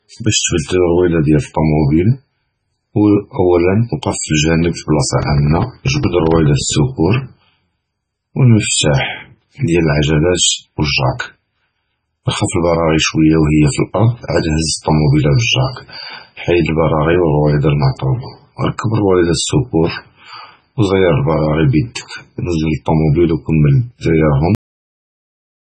בַּאש תְּבַּדֵּל רוּידַة דִּי טוֹמוֹבִּיל, אוּלָּא חַוָּאגָה, וַקֵּף זְ'אן בְּבְלַאסָה אָמִינָה, ג'ַבֵּד רוּידַת סוֹקוֹר, לַמַפְתַּח דִּי לַעֻגְלָات וְג'ַאק, רַחְפְּ הַרָּעִי שְּוִיָּה וְהִיא פְּלָארְד, עָד הַזִּ' עַל טוֹמוֹבִּיל בַּג'אק, חֵ'ד לְבְּרָאגִ' וְרוּידַה לְמֻעְטוּבָה, רַקֵּב רוּידַת סוֹקוֹר, וְזִיר לְבְּרָאגִ' בְּיָדְך, נַזֵּל טוֹמוֹבִּיל וְכַמֵּל זִירְהוּם